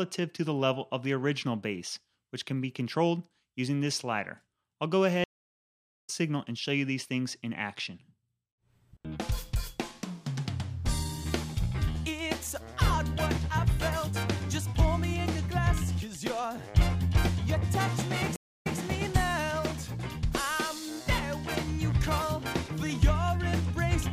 relative to the level of the original bass, which can be controlled using this slider. I'll go ahead signal and show you these things in action. It's odd what I felt.